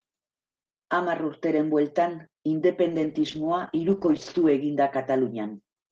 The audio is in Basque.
Hamar urteren bueltan, independentismoa hirukoiztu egin da Katalunian.